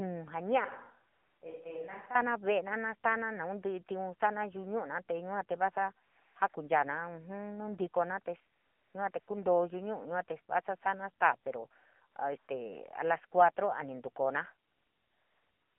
jaa ña’a este na staara veena, na stara, nou ttií tiun sa’ora yuu ñura te yua te vasa jaa kunchara ujún nu ntikoora yua te, yua te kontoo yu ñuu yuo te vasa sa’ara staa pero a este a las cuatro a ntikoora.